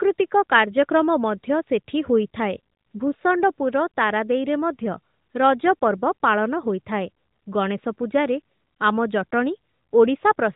ସାଂସ୍କୃତିକ କାର୍ଯ୍ୟକ୍ରମ ମଧ୍ୟ ସେଠି ହୋଇଥାଏ । ଭୂଷଣ୍ଡପୁର ତାରାଦେଈରେ ମଧ୍ୟ ରଜ ପର୍ବ ପାଳନ ହୋଇଥାଏ । ଗଣେଶ ପୂଜାରେ ଆମ ଜଟଣୀ, ଓଡ଼ିଶା